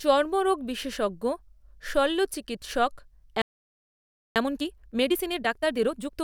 চর্মরোগ বিশেষজ্ঞ, শল্য চিকিত্সক, এমনকী মেডিসিনের ডাক্তারদেরও, যুক্ত